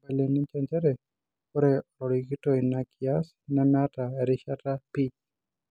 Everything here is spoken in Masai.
Neibalie ninje njere ore olarikito ina kias nemeta erishata pii.